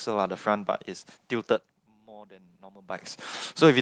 so lah the front part is tilted more than normal bikes so if you